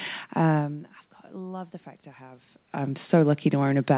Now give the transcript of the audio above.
Um, I've got love the fact I have. I'm so lucky to own a Baz